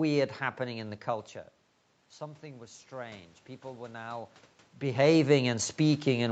weird happening in the culture. Something was strange. People were now behaving and speaking in